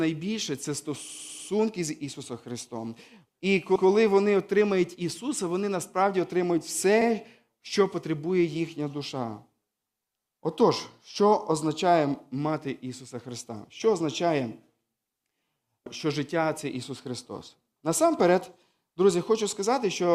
найбільше це стосунки з Ісусом Христом. І коли вони отримають Ісуса, вони насправді отримують все, що потребує їхня душа. Отож, що означає мати Ісуса Христа? Що означає, що життя це Ісус Христос? Насамперед, друзі, хочу сказати, що